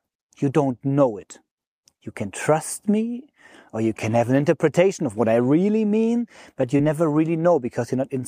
you don't know it. You can trust me or you can have an interpretation of what I really mean, but you never really know because you're not inside